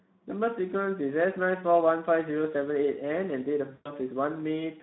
number sequence is S nine four one five zero seven eight N and date of birth is one May two